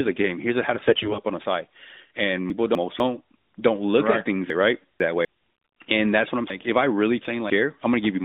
a game. Here's a, how to set you up on a side. And most people don't don't look right. at things that way, right? And that's what I'm saying. Like, if I really care, I'm gonna give you,